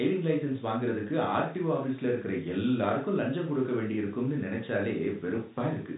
Driving licence வாங்கறதுக்கு RTO ஆஃபீஸ்ல இருக்குற எல்லாருக்கும் லஞ்சம் கொடுக்க வேண்டியிருக்கும்னு நெனச்சாலே வெறுப்பா இருக்கு.